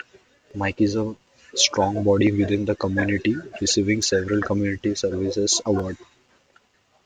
Mike is a strong body within the community receiving several community service awards.